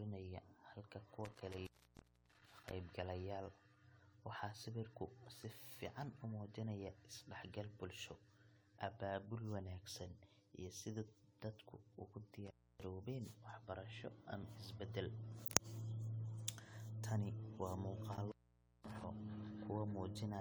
ururinaya, halka kuwa ka-qaybgalayaal. Waxaa sawirku si fiican u muujinayaa is-dhexgal bulsho, abaabul wanaagsan, iyo sida dadku ugu diyaar garoobeen waxbarasho ama isbedel. Tani waa muuqaallo kuwa muujinaya